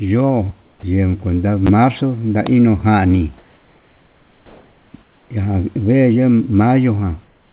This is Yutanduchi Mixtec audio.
Yo'ó en kuenta marzo nga inuu jani najan yen mayo ján,